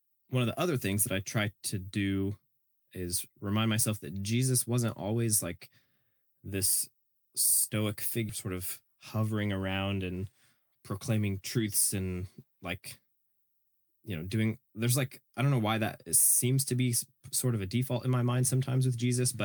one of the other things that I try to do is remind myself that Jesus wasn't always like this stoic figure, sort of hovering around and proclaiming truths and like you know doing there's like i don't know why that seems to be sort of a default in my mind sometimes with jesus but